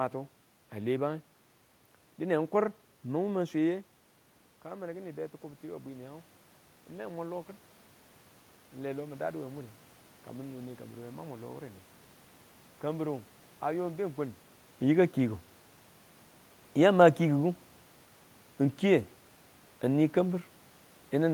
ma tu, alenge dine n kur min ma sweye ka mini beti kubti we bwimiyang n me n mun lo ki̱n ale n dadu we mure ka min no ne kambiru wenwe ma mun lo we, wureniye kambiru ayo du n kun n yaka kiiku n yamma kiikiku n kiiye n ni kambir yinu